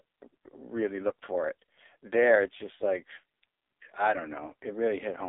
really look for it. There, it's just like, I don't know. It really hit home